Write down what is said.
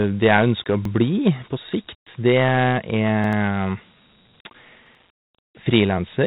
Det jeg ønsker å bli på sikt, det er frilanser,